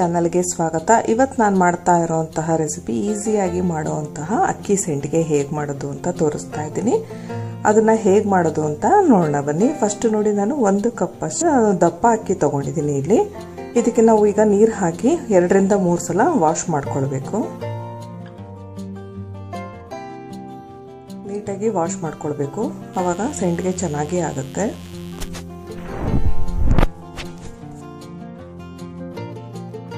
ಚಾನಲ್ಗೆ ಸ್ವಾಗತ ಇವತ್ತು ನಾನು ಮಾಡ್ತಾ ಇರೋವಂತಹ ರೆಸಿಪಿ ಈಸಿಯಾಗಿ ಮಾಡುವಂತಹ ಅಕ್ಕಿ ಸೆಂಟಿಗೆ ಹೇಗೆ ಮಾಡೋದು ಅಂತ ತೋರಿಸ್ತಾ ಇದ್ದೀನಿ ಅದನ್ನು ಹೇಗೆ ಮಾಡೋದು ಅಂತ ನೋಡೋಣ ಬನ್ನಿ ಫಸ್ಟ್ ನೋಡಿ ನಾನು ಒಂದು ಕಪ್ಪಷ್ಟು ನಾನು ದಪ್ಪ ಅಕ್ಕಿ ತೊಗೊಂಡಿದ್ದೀನಿ ಇಲ್ಲಿ ಇದಕ್ಕೆ ನಾವು ಈಗ ನೀರು ಹಾಕಿ ಎರಡರಿಂದ ಮೂರು ಸಲ ವಾಶ್ ಮಾಡ್ಕೊಳ್ಬೇಕು ನೀಟಾಗಿ ವಾಶ್ ಮಾಡ್ಕೊಳ್ಬೇಕು ಆವಾಗ ಸೆಂಟಿಗೆ ಚೆನ್ನಾಗಿ ಆಗುತ್ತೆ